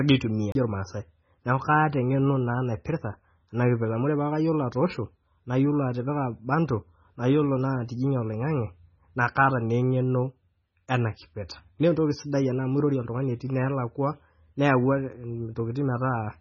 eitumiya, ajo lmaasai naaku kaata engeno naa naipirta ana kipirta amu kore paa kayiolou atoosho, nayiolou atipika pantol, nayolo naa atijing'ie oloing'ang'e naaku kaata naa engeno ena kipeta, naa entoki sidai amu irorie naa ltungani etii enalaakwa neawua ntokitin metaa